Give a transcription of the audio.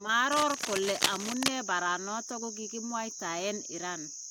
Maaaror kole amunee bareet noton kokikimwaytaen iran .